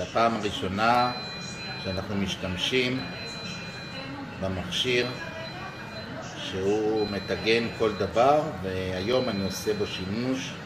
הפעם הראשונה שאנחנו משתמשים במכשיר שהוא מטגן כל דבר והיום אני עושה בו שימוש